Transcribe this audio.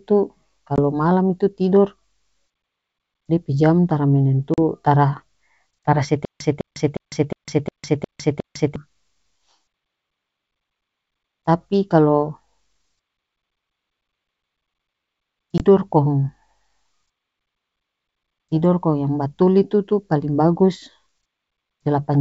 itu kalo malam itu tidor dia pe jam tara menentu tara tara setiap tapi kalo tidor kong tidor kong yang batul itu tu paling bagus delapan